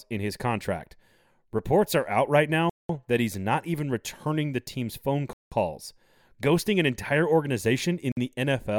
in his contract. Reports are out right now that he's not even returning the team's phone calls. Ghosting an entire organization in the NFL?